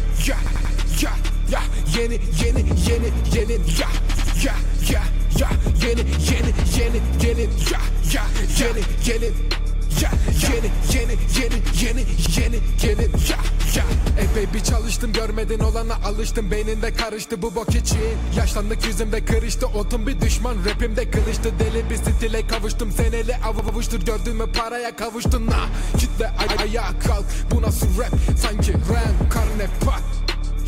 ya ya ya Yeni yeni yeni gelin ya ya ya ya Yeni yeni yeni gelin ya ya yeni gelin Yeni yeni yeni gelin ya ya Epey bir çalıştım görmedin olana alıştım Beyninde karıştı bu bok için Yaşlandık yüzümde kırıştı Otun bir düşman rapimde kılıçtı Deli bir stile kavuştum seneli avuştur Gördün mü paraya kavuştun na Kitle ayağa kalk bu nasıl rap Sanki renkarne pat